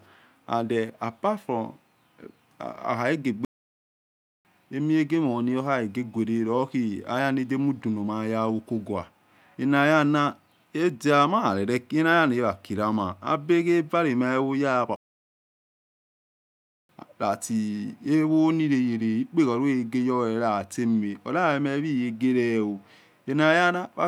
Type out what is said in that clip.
ande apart from hahahegegbero omi hegemo noyahege guero lohi ayanadenu duna maya okogwa anayana edia mawarere anayana hewakilama abhekhe vare maevo yakpakpama lati evo ni le yele epekholo hegeyowole ema olamemihegele oh anayana